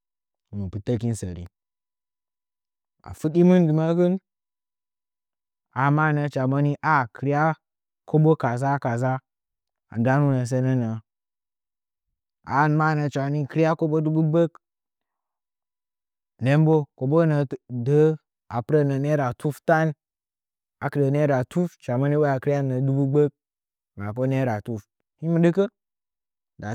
hɨn mɨ pɨtəkin sərin ka fudimɨn dɨmə’əkɨn haa maa nə’ə hɨcha moni ‘a kɨrya kobo kaza kaza aganunə sənə nə’ə ‘a mə a nə ‘ə moni kɨrye dubu gbək nden bo kobo nə’ə də’ə a pɨrənə nera tuf tan akɨrə nena tuf hɨcha moni wai a kɨryan nə dubu gbək ma bo ne ra tuf him dɨkə-nda